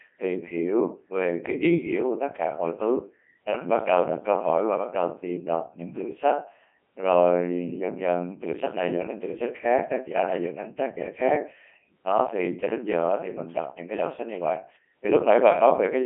tìm hiểu về cái ý nghĩa của tất cả mọi thứ nên mình bắt đầu đặt câu hỏi và bắt đầu tìm đọc những tựa sách rồi dần dần từ sách này dẫn đến từ sách khác tác giả này dẫn đến tác giả khác đó thì cho đến giờ thì mình đọc những cái đầu sách như vậy thì lúc nãy bạn nói về cái